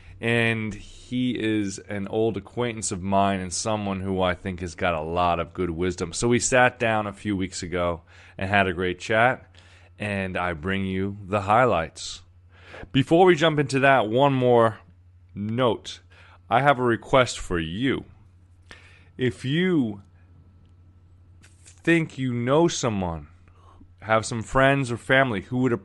and he is an old acquaintance of mine and someone who I think has got a lot of good wisdom. So we sat down a few weeks ago and had a great chat, and I bring you the highlights. Before we jump into that, one more note I have a request for you. If you think you know someone have some friends or family who would